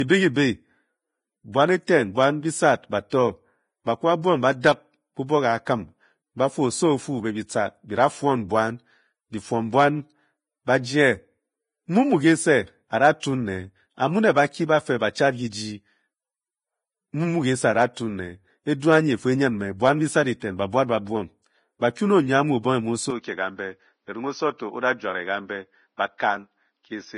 bè ki bě, buan eten, buan bi sad bato, ba kwu ba buom ba-dib bubuo ke ga kim ba-fuu, oso o-fuu be bi tca bi da fwon buan bi fuon buan ba jie, mú mù gě sě aa-da tuun ne A muu ne ba kii bafe, batchad ki jii, mú mù ge se aa-da tuun ne, eduu anyi e-fii è-nyin me Buan bisad eten bǎ-buad bá buom. Bǎa kwu ne onyi amuu obonge mu oso o-kie gambe, erenge oso to o-da juare gambe, ba-kan ke gese